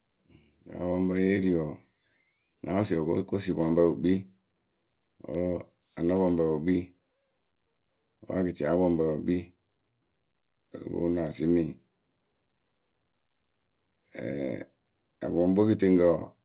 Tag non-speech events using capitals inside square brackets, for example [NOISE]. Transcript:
Mɨŋ apɔŋpǝ yée ri wǝǝ ŋ́ na wɔsɩ okokosipɔŋpǝ pɨ kpii wǝ́ anɔpɔŋpǝ pɨ kpii. Wǝ́ akɨtiapɔŋpǝ pɨ kpii [HESITATION] apɔŋpǝ we kɨtɨŋkǝ wǝǝ